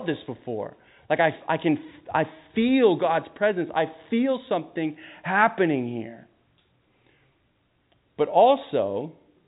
this before. Like I, I can, I feel God's presence. I feel something happening here. But also,